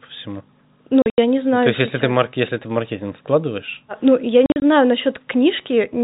по всему. Ну, я не знаю. то есть, если ты, марк... если ты в маркетинг вкладываешь? Ну, я не знаю насчет книжки, не